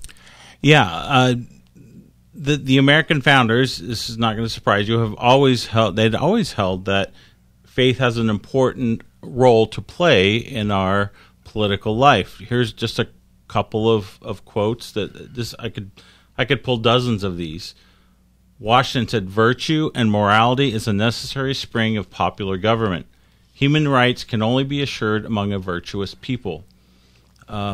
Yeah, uh, the the American founders. This is not going to surprise you. Have always held. They'd always held that faith has an important role to play in our political life. Here's just a couple of, of quotes that this I could I could pull dozens of these. Washington said virtue and morality is a necessary spring of popular government. Human rights can only be assured among a virtuous people. Um,